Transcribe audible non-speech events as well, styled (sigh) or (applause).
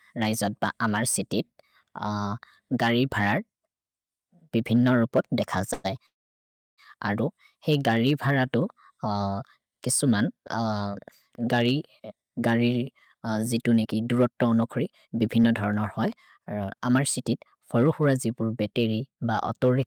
रैजोद् ब अमर् सितित् (hesitation) गरि भरर् बिभिन रुपत् देख जै। अरो हेइ गरि भरतु (hesitation) केसु मन् गरि (hesitation) जितु नेकि दुरोत्तो अनुक्रि बिभिन धरनर् होइ। अमर् सितित् फरु हुर जिबुर् बेतेरि ब अतोरेक्सुअ